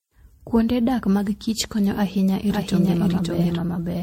Kuonde dak mag kich konyo ahinya e rito ngima maber.